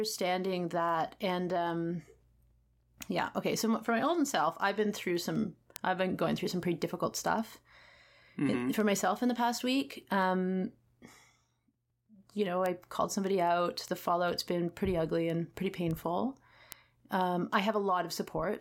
understanding that, and um, yeah, okay. So for my own self, I've been through some, I've been going through some pretty difficult stuff mm-hmm. for myself in the past week. Um, you know, I called somebody out. The fallout's been pretty ugly and pretty painful. Um, I have a lot of support,